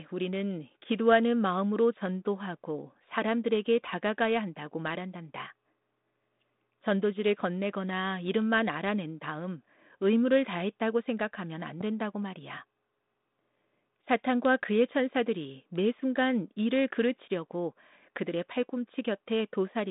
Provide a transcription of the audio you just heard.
우리는 기도하는 마음으로 전도하고 사람들에게 다가가야 한다고 말한단다. 전도지를 건네거나 이름만 알아낸 다음 의무를 다했다고 생각하면 안 된다고 말이야. 사탄과 그의 천사들이 매 순간 이를 그르치려고 그들의 팔꿈치 곁에 도사리고